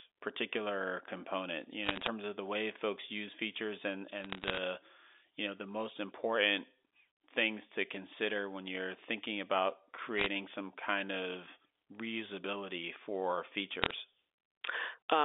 particular component? You know, in terms of the way folks use features and and the you know the most important things to consider when you're thinking about creating some kind of reusability for features?